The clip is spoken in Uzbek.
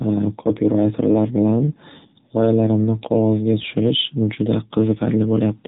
kopyvrayterlar bilan g'oyalarimni qog'ozga tushirish juda qiziqarli bo'lyapti